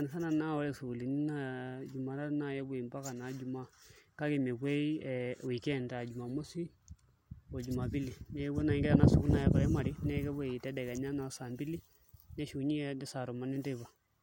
sani sana naa ore sukuulini naa jumatatu naa epuoi mpaka naa jumaa kake mepuoi weekend aa jumamosi o jumapili neeku ore naai ena sukuul e primary naa kepuoi tedekenya noo saa mbili neshukunyiei ake ajo noo saa tomon enteiba.